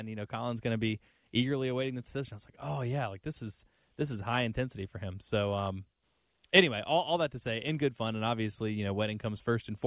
and you know, Colin's going to be eagerly awaiting the decision." I was like, "Oh yeah, like this is this is high intensity for him." So um, anyway, all, all that to say, in good fun, and obviously, you know, wedding comes first and